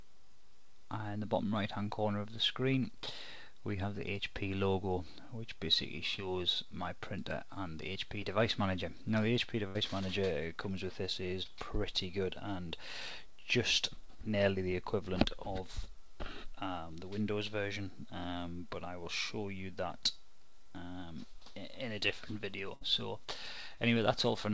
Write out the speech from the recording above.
uh, in the bottom right hand corner of the screen we have the HP logo which basically shows my printer and the HP device manager. Now the HP device manager comes with this is pretty good and just nearly the equivalent of um, the Windows version um, but I will show you that in a different video so anyway that's all for